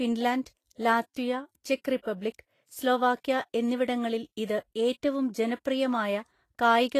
Finland, Latvia, ചെക്ക് Republic, Slovakia എന്നിവിടങ്ങളിൽ ഇത് ഏറ്റവും ജനപ്രിയമായ കായിക